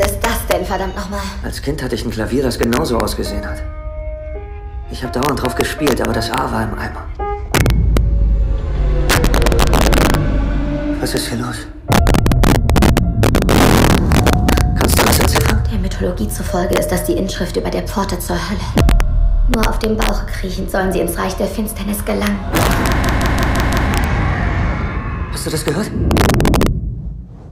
ist das denn, verdammt nochmal? Als Kind hatte ich ein Klavier, das genauso ausgesehen hat. Ich habe dauernd drauf gespielt, aber das A war im Eimer. Was ist hier los? Kannst du das entziffern? Der Mythologie zufolge ist das die Inschrift über der Pforte zur Hölle. Nur auf dem Bauch kriechend sollen sie ins Reich der Finsternis gelangen. Hast du das gehört?